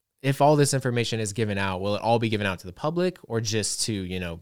if all this information is given out, will it all be given out to the public or just to, you know,